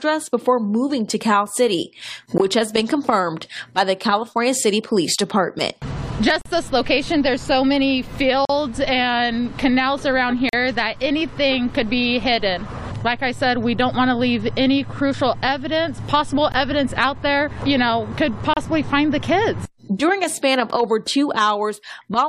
address before moving to Cal City, which has been confirmed by the California City Police Department just this location, there's so many fields and canals around here that anything could be hidden. Like I said, we don't want to leave any crucial evidence, possible evidence out there, you know, could possibly find the kids. During a span of over two hours,